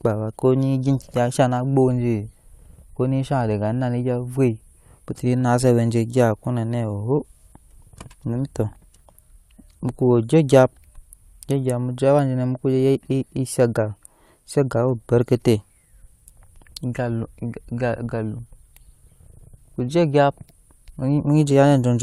kpaba kone gya enke sana kpaba se ne kpaba kone gya enke gya shan nan gbok je ko ne shan dege annaje bete vep naase awe je gya ko naa nɛ oho ohe tɔ musoko wo je gyap mu ko je awa jene muko ya esega zegawe aberkete hositaion musoko je gyap mu jo ya awa anjod